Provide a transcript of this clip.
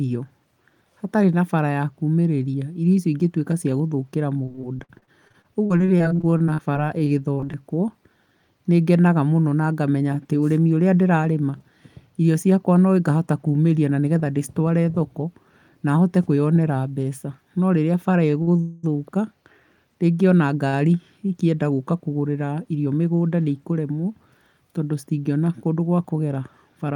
irio hatarĩ na bara ya kuumĩrĩria, irio icio ingĩtuĩka cia gũthũkĩra mũgũnda, ũguo rĩrĩa nguona bara ĩgĩthondekwo, nĩngenaga mũno na ngamenya atĩ ũrĩmi urĩa ndĩrarĩma, irio ciakwa nĩngahota kuumĩria na nĩgetha ndĩcitware thoko na hote kwĩyonera mbeca. No rĩrĩa bara ĩgũthũka rĩngĩ ona ngari ingienda gũka kũgũrĩra irio mĩgũnda nĩ ikũremwo, tondũ citingĩona kũndũ gwa kũgera